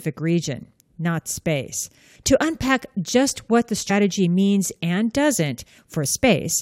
region, not space. To unpack just what the strategy means and doesn't for space